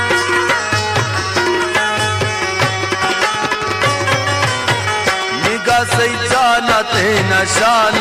सही न ते नशानी